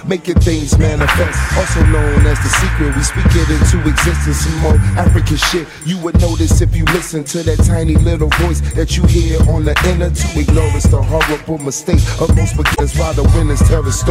making things manifest. Also known as the secret, we speak it into existence. Some more African shit you would notice if you listen to that tiny little voice that you hear on the inner. To ignore is the horrible mistake of most beginners, while the winners tell the